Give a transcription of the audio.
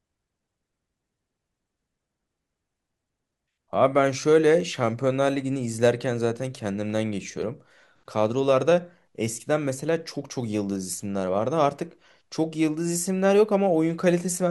Abi ben şöyle Şampiyonlar Ligi'ni izlerken zaten kendimden geçiyorum. Kadrolarda eskiden mesela çok çok yıldız isimler vardı. Artık çok yıldız isimler yok ama oyun kalitesi